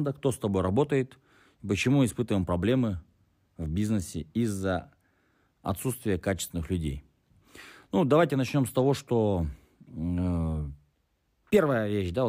кто с тобой работает, почему испытываем проблемы в бизнесе из-за отсутствия качественных людей. Ну, давайте начнем с того, что э, первая вещь, да,